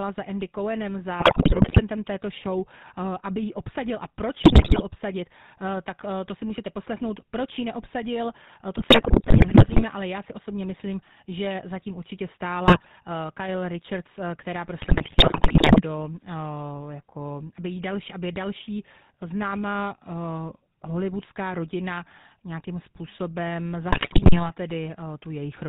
za Andy Cohenem, za producentem této show, Eh, aby ji obsadil a proč ji nechtěl obsadit, eh, tak eh, to si můžete poslechnout. Proč ji neobsadil, to se jako úplně nedozvíme, ale já si osobně myslím, že zatím určitě stála Kyle Richards, která prostě nechtěla, aby ji někdo jako, aby jí další, aby další známá hollywoodská rodina nějakým způsobem zastínila tedy eh, tu jejich